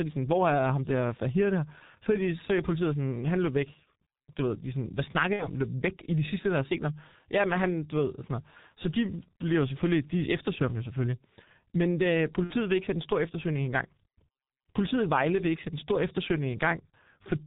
er de sådan, hvor er ham der Fahir der? Så er, de, så er politiet sådan, han løb væk. Du ved, de sådan, hvad snakker om? Løb væk i de sidste, der har set ham. Jamen, han, du ved, sådan noget. Så de bliver jo selvfølgelig, de eftersøger ham jo selvfølgelig. Men øh, politiet vil ikke sætte en stor eftersøgning i gang. Politiet i Vejle vil ikke sætte en stor eftersøgning i gang,